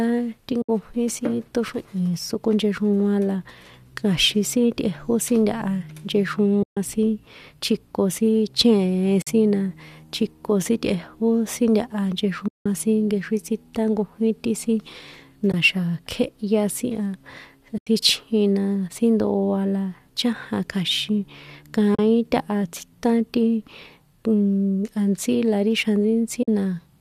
ti nkojín sin ṭóxríhi̱n sokonchexroan la kja̱xin sin tꞌejó sin ntaha nchexroan sin, tjiko sin chièen sin na, tjiko sin tꞌejó sin ntaha nchexroan sin nkexrín tsíṭán nkojón ti sin na̱xa̱ kjéhya sin a, síchjin na síndoa la chájan kja̱xin, kaín táha tsjíṭán ti nnnn a̱ntsí la xjan ntsíntsí na,